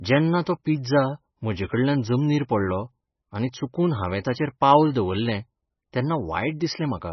जेन्ना तो पिझ्झा म्हजेकडल्यान जमनीर पडलो आनी चुकून हांवें ताचेर पावल दवरलें तेन्ना वायट दिसलें म्हाका.